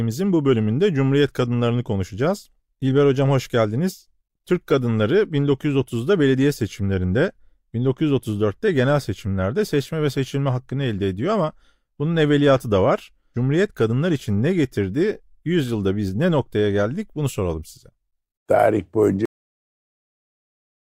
serimizin bu bölümünde Cumhuriyet kadınlarını konuşacağız. İlber Hocam hoş geldiniz. Türk kadınları 1930'da belediye seçimlerinde, 1934'te genel seçimlerde seçme ve seçilme hakkını elde ediyor ama bunun evveliyatı da var. Cumhuriyet kadınlar için ne getirdi, 100 yılda biz ne noktaya geldik bunu soralım size. Tarih boyunca